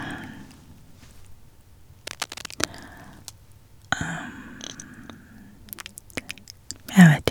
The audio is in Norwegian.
Jeg vet